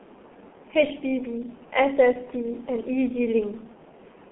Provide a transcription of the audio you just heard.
H P B S S T and E Z Link